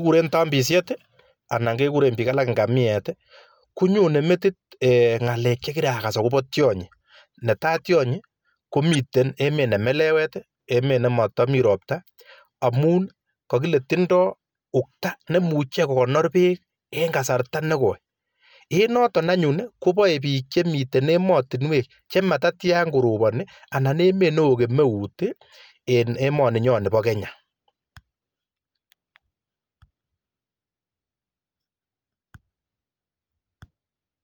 kiguren tompisiet anan keguren piik alak ngamiet konyone metit ee ng'alek chekiragas agopo tionyi, netai tionyi komiten emet ne melewet, emet nemotomi ropta amun kokile tindo ukta neimuche kogonor peek en kasarta nekoi, en noton anyun kopoe piik chemiten emotinwek chematatyan koroponi anan emet newoo kemeut en emoninyon nipo Kenya